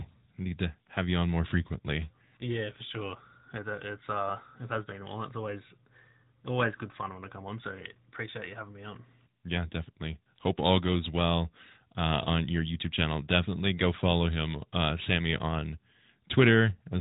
Need to have you on more frequently. Yeah, for sure. It, it's uh, it has been a while. It's always always good fun when I come on. So appreciate you having me on. Yeah, definitely. Hope all goes well uh, on your YouTube channel. Definitely go follow him, uh, Sammy, on Twitter and